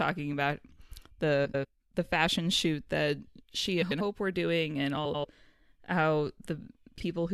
talking about the the fashion shoot that she and Hope were doing, and all how the people who